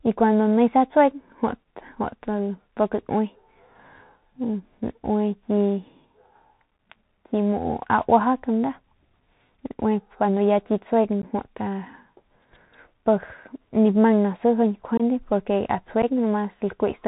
Y cuando ni atsuen jut pik laue laui ki mu uajauk nda laui kun ya ki tsueng bi nip mang nasijiñ njuande atsueng mas lakuits ti